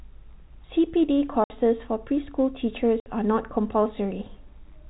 C P D courses for preschool teachers are not compulsory